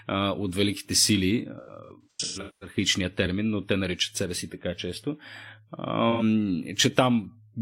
от великите сили, съжалявам за архаичния термин, но те наричат себе си така често, че там